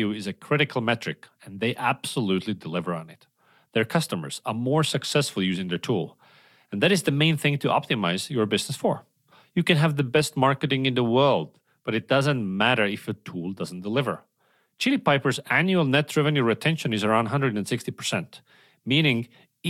is a critical metric, and they absolutely deliver on it. Their customers are more successful using their tool, and that is the main thing to optimize your business for. You can have the best marketing in the world, but it doesn't matter if your tool doesn't deliver. Chili Piper's annual net revenue retention is around 160% meaning